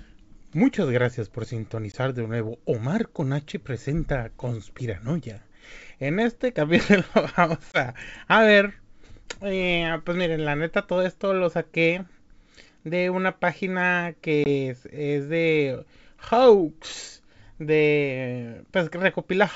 Muchas gracias por sintonizar de nuevo. Omar con H presenta Conspiranoia. En este capítulo vamos a, ver. Eh, pues miren, la neta, todo esto lo saqué de una página que es, de hoax. De. Pues que recopila